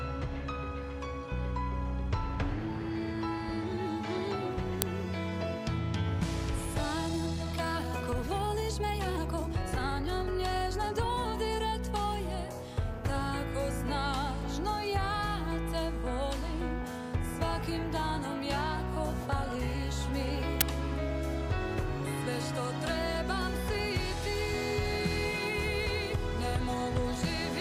Otra